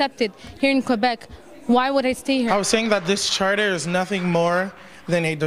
accepted here in Quebec, why would I stay here? I was saying that this charter is nothing more than a